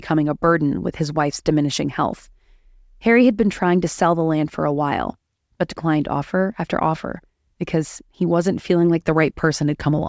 becoming a burden with his wife's diminishing health. Harry had been trying to sell the land for a while, but declined offer after offer because he wasn't feeling like the right person had come